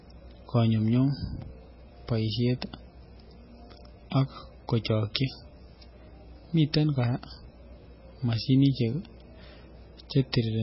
konyumnyum boishet ak kochoky miten kora moshinishek chetirirendos